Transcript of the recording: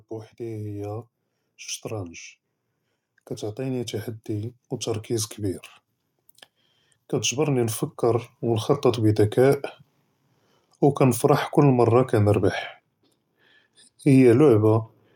וּבּוּחְדִי הִיא שַׁטְרַנְג', כַּאתְעְטִינִי תַחַדִּי וְתַרְכִּיז כְּבִיר כַּאתְגַּבְּרְנִי נְפַכֶּר וְנְחַטֵּט בְּדִכָּא וְכָּאנְפַרַּח כּּל מַרָּה כַּאנְרְבַּח הִיא לְעְבָּה